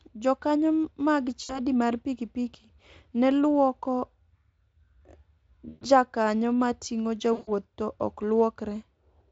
jokanyo mag chadi mar pikipiki ne luoko jakanyo ma ting'o jowuoth to ok luokre.